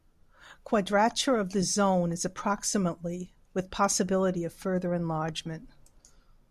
Quadrature of the zone is approximately with possibility of further enlargement.